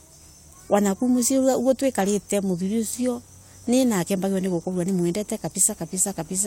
Wana kou mucii oguoo twikarite minake mbagiririte gukorwa nimwendete kabisa kabisa